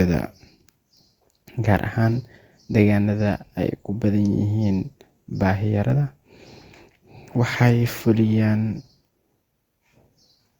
gaar ahaan deegaanada ay ku badan yihiin baahiyaha. Waxay fuliyaan